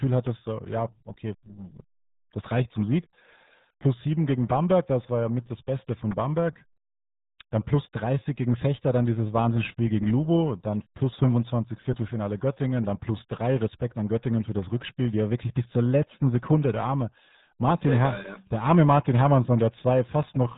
Gefühl hattest, ja, okay, das reicht zum Sieg. Plus 7 gegen Bamberg, das war ja mit das Beste von Bamberg. Dann plus 30 gegen Fechter, dann dieses Wahnsinnsspiel gegen Lubo, dann plus 25 Viertelfinale Göttingen, dann plus 3 Respekt an Göttingen für das Rückspiel, die ja wirklich bis zur letzten Sekunde der Arme Martin, geil, ja. der arme Martin Hermannsson, der zwei fast noch